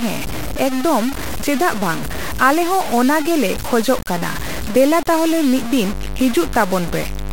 ᱦᱮᱸ, ᱮᱠᱫᱚᱢ ᱪᱮᱫᱟᱜ ᱵᱟᱝ᱾ ᱟᱞᱮ ᱦᱚᱸ ᱚᱱᱟ ᱜᱮᱞᱮ ᱠᱷᱚᱡᱚᱜ ᱠᱟᱱᱟ ᱫᱮᱞᱟ ᱛᱟᱞᱦᱮ ᱢᱤᱫ ᱫᱤᱱ ᱦᱤᱡᱩᱜ ᱛᱟᱵᱚᱱ ᱯᱮ᱾